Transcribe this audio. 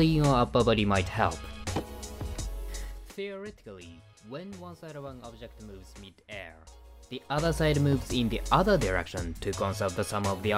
your upper body might help. Theoretically, when one side of an object moves mid-air, the other side moves in the other direction to conserve the sum of the